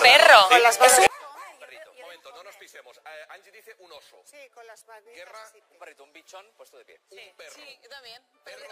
perro. es un perrito. momento, no nos pisemos. Eh, Angie dice un oso. Sí, con las manitas Guerra, un perrito, un bichón puesto de pie. Sí. Un perro. Sí, también. Perro Pero,